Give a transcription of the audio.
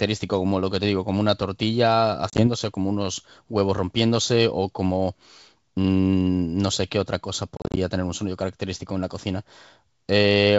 característico, como lo que te digo, como una tortilla haciéndose, como unos huevos rompiéndose o como... mm, no sé qué otra cosa podría tener un sonido característico en la cocina. Eh,